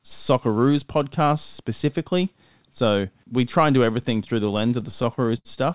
Socceroos podcast specifically. So we try and do everything through the lens of the Socceroos stuff,